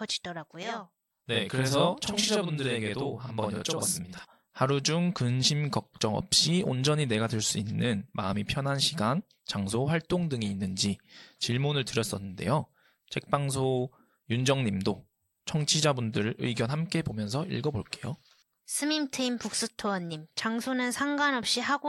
싶어지더라고요. 네, 그래서 청취자분들에게도 한번 여쭤봤습니다. 하루 중 근심 걱정 없이 온전히 내가 될 수 있는 마음이 편한 시간, 장소, 활동 등이 있는지 질문을 드렸었는데요. 책방소 윤정님도 청취자분들 의견 함께 보면서 읽어볼게요. 스님트인 북스토어님, 장소는 상관없이 하고